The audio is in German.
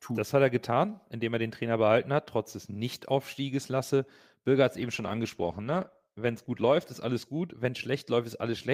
tut. Das hat er getan, indem er den Trainer behalten hat, trotz des Nichtaufstieges lasse. Bürger hat es eben schon angesprochen, ne? wenn es gut läuft, ist alles gut, wenn schlecht läuft, ist alles schlecht.